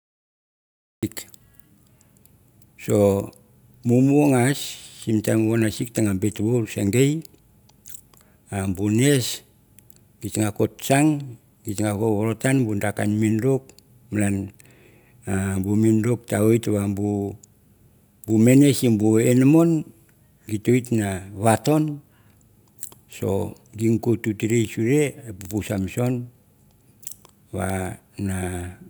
kang vunasik so mumu sim time vunasik bit wur se ngit bu nurse git tem no kang git temo vorttan bu kan da kan miruig malan bu miruk ta wit bu mene sim bu inamon git ta wit na vaton so gin go tuture suri pupu samson va na